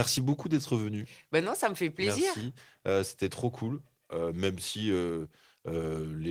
Merci beaucoup d'être venu. Ben non, ça me fait plaisir. Merci. Euh, c'était trop cool. Euh, même si euh, les